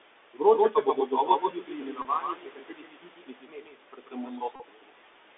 Vroče pa bo gotovo tudi pri imenovanjih nekaterih ključnih mest, predvsem v sodstvu.